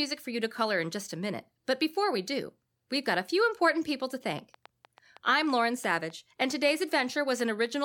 music for you to color in just a minute, but before we do, we've got a few important people to thank. I'm Lauren Savage, and today's adventure was an original